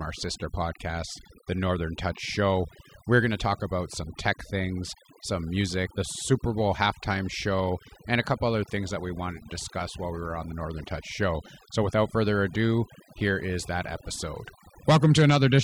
our sister podcast, The Northern Touch Show. We're going to talk about some tech things, some music, the Super Bowl halftime show, and a couple other things that we wanted to discuss while we were on The Northern Touch Show. So, without further ado, here is that episode. Welcome to another edition